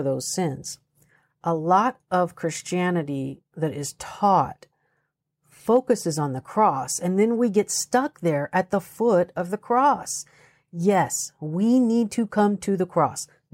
those sins. A lot of Christianity that is taught focuses on the cross, and then we get stuck there at the foot of the cross. Yes, we need to come to the cross.